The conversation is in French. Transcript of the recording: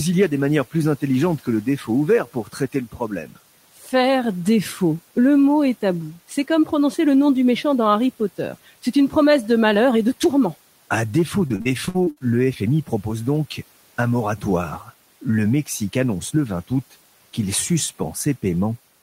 il y a des manières plus intelligentes que le défaut ouvert pour traiter le problème. Faire défaut. Le mot est tabou. C'est comme prononcer le nom du méchant dans Harry Potter. C'est une promesse de malheur et de tourment. À défaut de défaut, le FMI propose donc un moratoire. Le Mexique annonce le 20 août qu'il suspend ses paiements